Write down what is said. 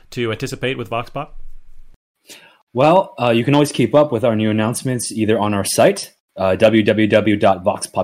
to anticipate with Vox Pop? Well, uh, you can always keep up with our new announcements either on our site uh, www.voxpopgames.net